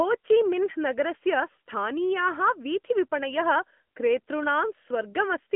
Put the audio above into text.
हो Chi Minh नगरस्य स्थानीयाः वीथिविपणयः क्रेतृणां स्वर्गम् अस्ति।